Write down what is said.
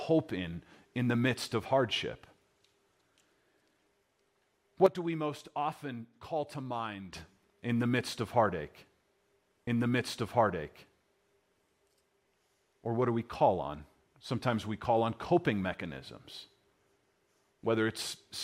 hope in in the midst of hardship what do we most often call to mind in the midst of heartache? Or what do we call on? Sometimes we call on coping mechanisms, whether it's